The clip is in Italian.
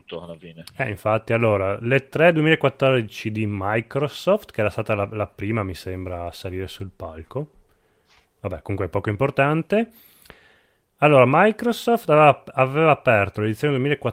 tutto alla fine. Eh, infatti, allora, le 3 2014 di Microsoft, che era stata la, la prima, mi sembra, a salire sul palco. Vabbè, comunque è poco importante. Allora, Microsoft aveva, aveva, aperto l'edizione